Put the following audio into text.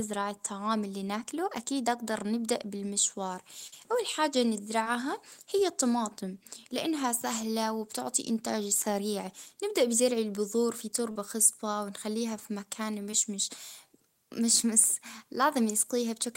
ال-الحاجات السهلة اه زي الطماطم والخيار اه والبطاطا اه ونخدم الأرض ونسجيها اه بانتظام اه